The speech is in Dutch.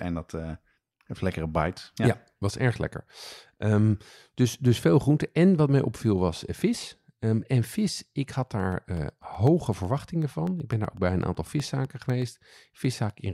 en dat... Uh, eh, heeft lekkere bite. Ja. was erg lekker. Ehm, dus, dus veel groente. En wat mij opviel was vis. Ehm, en vis, ik had daar eh, hoge verwachtingen van. Ik ben daar ook bij een aantal viszaken geweest. Viszaak in